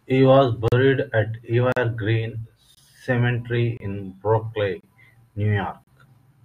He was buried at Evergreen Cemetery in Brooklyn, New York.